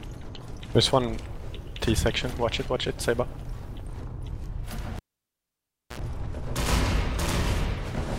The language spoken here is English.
There's one T section. Watch it, watch it, Saber.